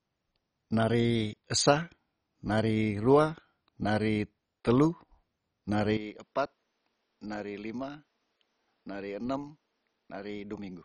Ne rei esa, na rei rua, na rei telu, na rei epat, na rei lima, na rei enem, na rei duminggu